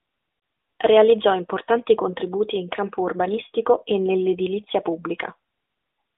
Realizzò importanti contributi in campo urbanistico e nell'ediliza pubblica.